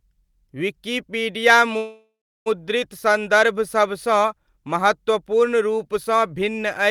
Wikipedia मुद्रित सन्दर्भसबसँ महत्वपूर्ण रूपसँ भिन्न